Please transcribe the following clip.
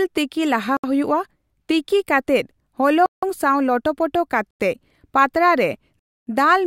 ᱛᱤᱠᱤ ᱞᱟᱦᱟ ᱦᱩᱭᱩᱜ ᱟ ᱛᱤᱠᱤ ᱠᱟᱛᱮᱜ ᱦᱚᱞᱚᱝ ᱥᱟᱣ ᱞᱚᱴᱚᱼᱯᱚᱴᱚ ᱠᱟᱛᱮᱜ ᱯᱟᱛᱲᱟ ᱯᱟᱛᱲᱟᱨᱮ ᱫᱟᱞ